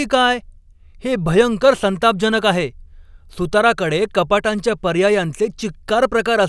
काय? हे भयंकर संतापजनक आहे! सुताराकडे कपाटांच्या पर्यायांचे चिक्कार प्रकार